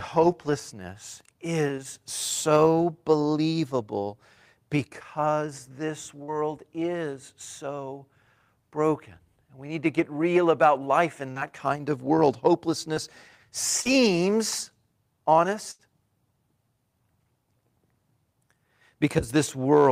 hopelessness is so believable because this world is so broken. We need to get real about life in that kind of world. Hopelessness seems honest because this world